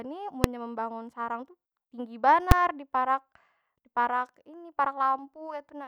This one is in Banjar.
ni munnya membangun sarang tu tinggi banar di parak parak ini, parak lampu kaytu nah.